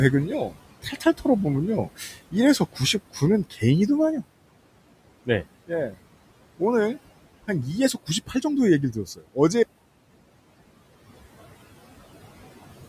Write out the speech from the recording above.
100은요. 탈탈 털어보면요. 1에서 99는 개인이더만요. 네. 예. 오늘 한 2에서 98 정도의 얘기를 들었어요. 어제